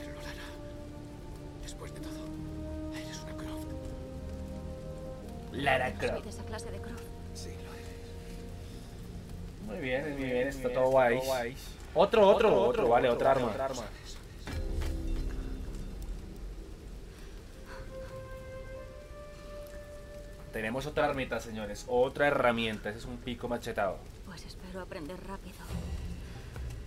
clase Muy bien, muy bien, está todo guay. Otro, otro, otro, vale, otra arma. Tenemos otra armita, señores. Otra herramienta. Ese es un pico machetado. Pues espero aprender rápido.